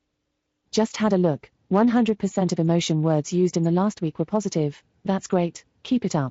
Just had a look. 100% of emotion words used in the last week were positive. That's great. Keep it up.